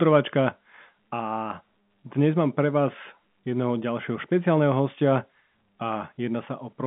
Mudrovačka a dnes mám pre vás jedného ďalšieho špeciálneho hostia a jedna sa o